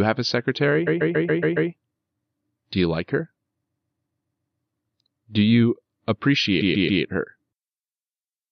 have a secretary? Do you like her? Do you appreciate her?